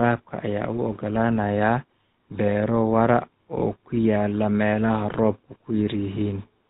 waraabka ayaa u oggolaanaya beero waara oo ku yaal meelaha roobabku yar yihiin.